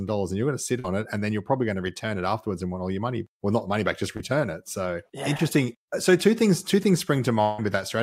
dollars," and you're going to sit on it, and then you're probably going to return it afterwards and want all your money. Well, not money back, just return it. So yeah. interesting. So two things two things spring to mind with that strategy,